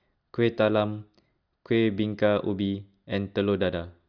Kueh Talam Kuih Bingka Ubi and Telur Dadah